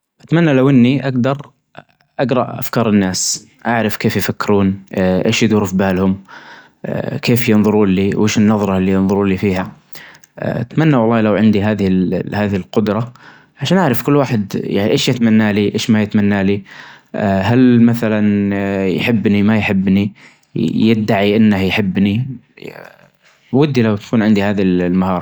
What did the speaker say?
أتمنى لو إنى أقدر أجرا أفكار الناس، أعرف كيف يفكرون، أيش يدور فبالهم كيف ينظروا ل وأيش النظرة اللى ينظروا لى فيها، أتمنى والله لو عندى هذى ال-هذى القدرة عشان أعرف كل واحد أيش يتمنالى أيش ما يتمنالى، هل مثلا يحبنى ما يحبنى يدعى أنه يحبنى ودى لو يكون عندى هذه ال-المهارة.